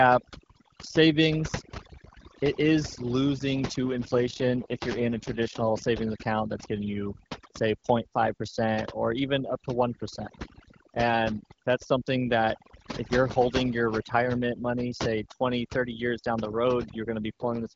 savings it is losing to inflation if you're in a traditional savings account that's getting you say 0.5% or even up to 1%. And that's something that if you're holding your retirement money say 20 30 years down the road you're going to be pulling this